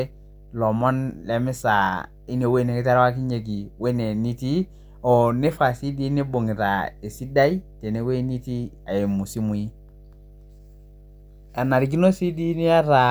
ilomon lemisaa enee wei nikiterewakinyeki enitii oonifaa sii neibung'ita esidai tine wei nitii eimu simuii, enarikino sii dii niata